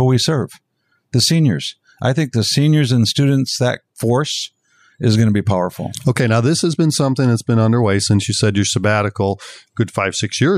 we serve, the seniors. I think the seniors and students, that force, is going to be powerful. Okay, now this has been something that's been underway since you said your sabbatical good five, six years